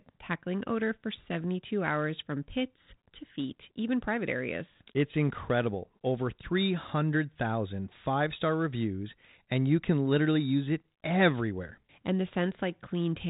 tackling odor for 72 hours from pits, to feet, even private areas. It's incredible. Over 300,000 five star reviews, and you can literally use it everywhere. And the scents like clean